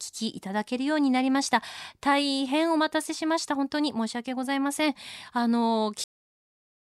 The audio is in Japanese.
聞きいただけるようになりました。大変お待たせしました。本当に申し訳ございません。あの、聞